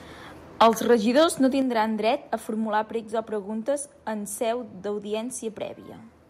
Els regidors no tindran dret a formular precs o preguntes en seu d'Audiència Prèvia.